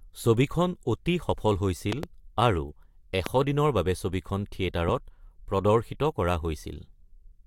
ছবিখন অতি সফল হৈছিল আৰু ১০০ দিনৰ বাবে ছবিখন থিয়েটাৰত প্ৰদৰ্শিত কৰা হৈছিল।